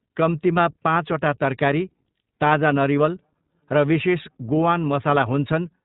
कम्तीमा पाँचवटा तरकारी, ताजा नरिवल र विशेष गोआन मसला हुन्छन्